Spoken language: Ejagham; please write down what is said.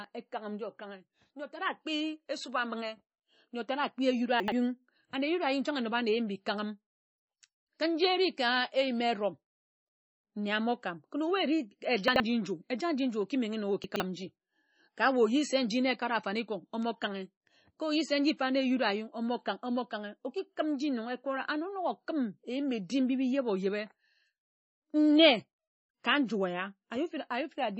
ekanghim njiokaghe ńyor otád ákpi esup ba mbinghe nyor tad akpi eyud a ayún and eyud ányi chań anoba na eyim mbi ekanghim ken nji eri ka eyim erom nne ámor kań ken ebu eri eja nji nju eja nji nju oki menghe nnon oki kim nji ka ye oyi se nji na ekara afanikoń ȯmo kanghe ka oyi se nji mfa na eyud-a-ayun̄ ōmo kāk omo kānghe oki kim nji nnon ekora and onok okim eyim edim mbibi iyede-oyede nne ka nju éya ayim fene adi